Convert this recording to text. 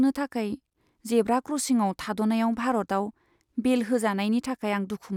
थाखाय जेब्रा क्रसिंआव थाद'नायाव भारतआव बेल होजानायनि थाखाय आं दुखु